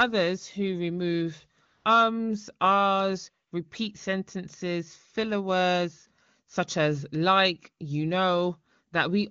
others who remove ums, ahs, repeat sentences, filler words, such as like, you know, that we